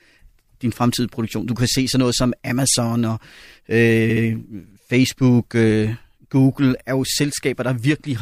din fremtidige produktion. Du kan se sådan noget som Amazon og øh, Facebook, øh, Google er jo selskaber, der virkelig